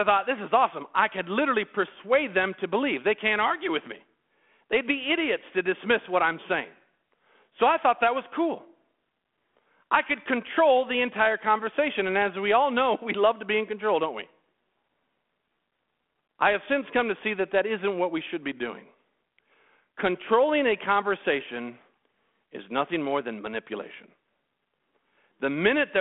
thought, this is awesome. I could literally persuade them to believe. They can't argue with me, they'd be idiots to dismiss what I'm saying. So I thought that was cool. I could control the entire conversation. And as we all know, we love to be in control, don't we? I have since come to see that that isn't what we should be doing. Controlling a conversation is nothing more than manipulation. The minute that